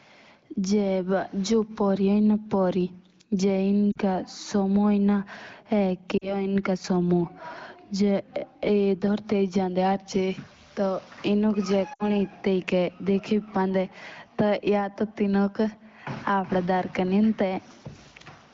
जे पुरी होइना पुरी एक ए एनुका शांहु। जे धरतीच जांदी हर्चे तो एनुक जे कुनी तेयिके देखी भी पांडे तो या तो तेनुक अपने अंधेरे नेंदे ते।